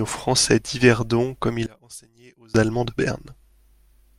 aux Français d'Yverdon comme il a enseigné aux Allemands de Berne.